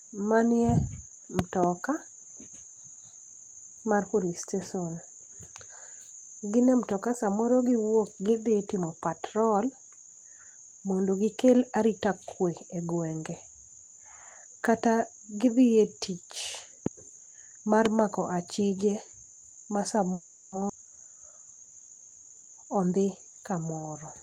manie mtoka ma police station. Ginie mtoka samoro giwuok gidhi timo patrol mondo gikel arita kwe e gwenge. Kata gidhie tich mar mako achige ma samoro ondhi kamoro.